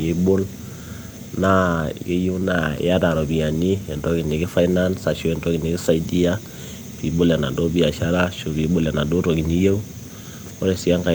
ibol naa keyieu naa iyata iropiyiani entoki niki [csfinance ashu entoki nikisaidia piibol enaduo biashara ashu piibol enaduo toki niyieu ore sii enkae